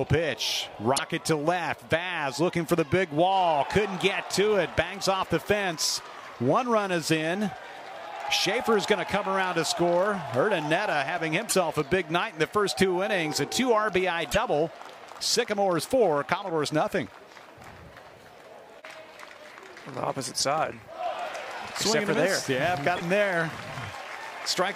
pitch. Rocket to left. Vaz looking for the big wall. Couldn't get to it. Bangs off the fence. One run is in. Schaefer is going to come around to score. Urdaneta having himself a big night in the first two innings. A two RBI double. Sycamores four. Commodores nothing from the opposite side. Swing Except for there. Yeah, I've got him there. Strikes